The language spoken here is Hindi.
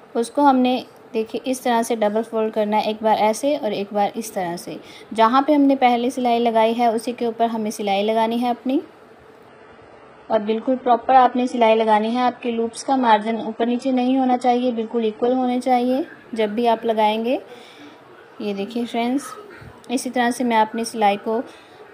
उसको हमने देखिए इस तरह से डबल फोल्ड करना है एक बार ऐसे और एक बार इस तरह से जहाँ पे हमने पहले सिलाई लगाई है उसी के ऊपर हमें सिलाई लगानी है अपनी और बिल्कुल प्रॉपर आपने सिलाई लगानी है आपके लूप्स का मार्जिन ऊपर नीचे नहीं होना चाहिए बिल्कुल इक्वल होने चाहिए जब भी आप लगाएंगे ये देखिए फ्रेंड्स इसी तरह से मैं अपनी सिलाई को